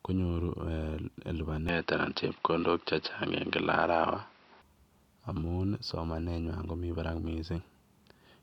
lupaneet en kila arawa amuun somanet nywaany komii Barak missing